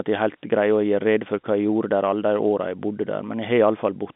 at jeg helt greier å gjøre rede for hva jeg gjorde der alle de åra jeg bodde der, men jeg har i alle fall bodd